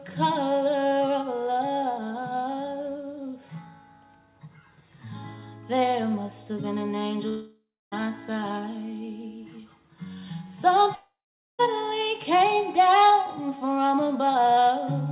color. There must have been an angel my side. Something heavenly came down from above.